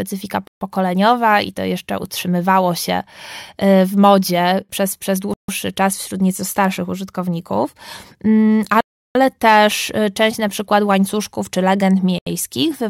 specyfika pokoleniowa i to jeszcze utrzymywało się w modzie przez, przez dłuższy czas wśród nieco starszych użytkowników. Mm, ale te też y, część na przykład łańcuszków czy legend miejskich